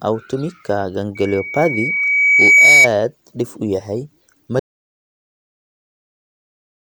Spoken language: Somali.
autonomika ganglionopathy uu aad dhif u yahay, ma sameeyay.